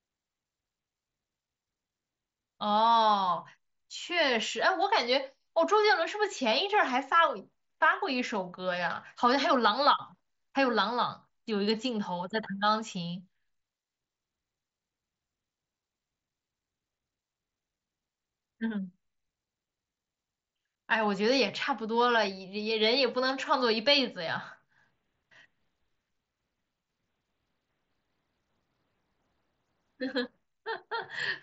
哦，确实，哎，我感觉，哦，周杰伦是不是前一阵儿还发过发过一首歌呀？好像还有郎朗，还有郎朗，有一个镜头在弹钢琴。嗯，哎，我觉得也差不多了，也也人也不能创作一辈子呀。